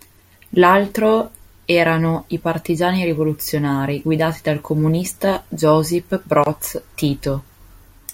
L'altro erano i Partigiani Rivoluzionari, guidati dal comunista Josip Broz Tito.